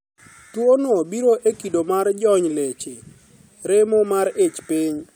Tuo no biro e kido mar jony leche, remo mar ich piny,